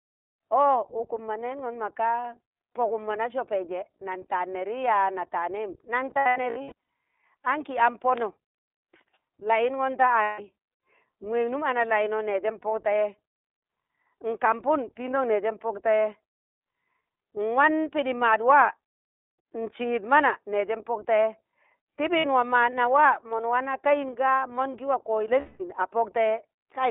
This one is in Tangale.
ọ ukum ma neengon maka pogum mo na sopei je nan taan nẹri yaa na tanim? nan taan neri aṇki a pọnọ layingon ta nweeg num analainọ neejun pok tee, nkambum mindoṇ neezun pọk tee, nwan pidi maad waa n'siid mana nejin pọk, tee tibi nwaa maadna waa mọn wana ka yin ga mon gi waa koyi la'liin a pọk tẹẹ, kai